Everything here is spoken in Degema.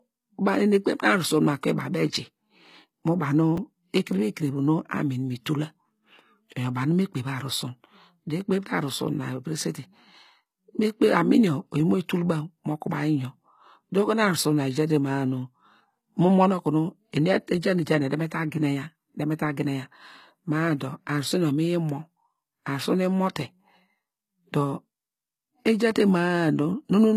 eni ekppev arusun na yor mu aku bebeji mu ba nu ekevire ekevire nu amin mi tula oyor ba nu me kpevu arusun dor ekpev te arusun na yor eviresete me kpe amun yor mi yi tul baw mo kubaw inyor, dor oho nu arusun na ijate ma- a dor eni eja eja eda me ta genaya dor arusun yor mi da yi moo ya te maa dor nu